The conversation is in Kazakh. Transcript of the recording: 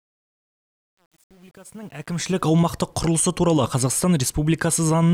құжатта қазақстан республикасының әкімшілік аумақтық құрылысы туралы қазақстан республикасы заңының